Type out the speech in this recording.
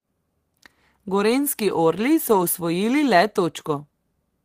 Gorenjski orli so osvojili le točko.